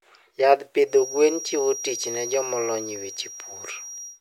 Yath pidho gwen chiwo tich ne joma olony e weche pur.